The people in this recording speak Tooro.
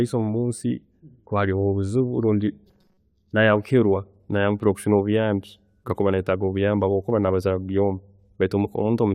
mumaiso munsi kakuba habaho obuzibu lundi narahukilwa kufuna obuyambi, kakuba ayetaaga obuyambi habwokuba nabaza nabuli’omu beitu omuntu